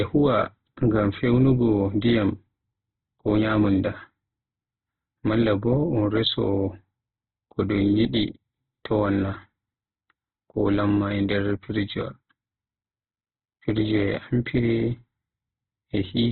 huwa ngam fewnugo ndiyam ko ñyamunda. Malla bo un reso ko dun yiɗa wonna ko lamma e nder firjiwa. Firjiwa e amfira e hite